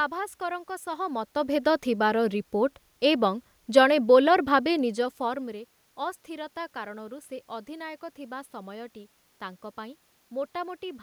ଗାଭାସ୍କରଙ୍କ ସହ ମତଭେଦ ଥିବାର ରିପୋର୍ଟ ଏବଂ ଜଣେ ବୋଲର୍‌ ଭାବେ ନିଜ ଫର୍ମ‌ରେ ଅସ୍ଥିରତା କାରଣରୁ ସେ ଅଧିନାୟକ ଥିବା ସମୟଟି ତାଙ୍କ ପାଇଁ, ମୋଟାମୋଟି